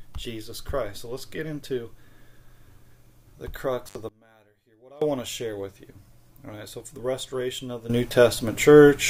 Jesus Christ. So let's get into the crux of the matter here. What I want to share with you. All right. So for the restoration of the New Testament church.